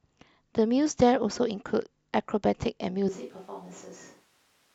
the meals there also include acrobatic and music performances